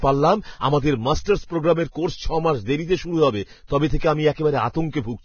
পারলাম আমাদের মাস্টার্স প্রোগ্রামের কোর্স ছ' মাস দেরিতে শুরু হবে, তবে থেকে আমি একেবারে আতঙ্কে ভুগছি।